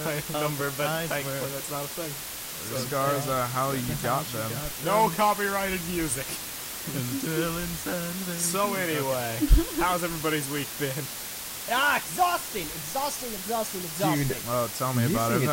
title number, but thankfully that's not a thing. Scars are how, you got, how you got them. No copyrighted music. so anyway, how's everybody's week been? Ah, exhausting, exhausting, exhausting, exhausting. Dude, oh, tell me you about it. I've had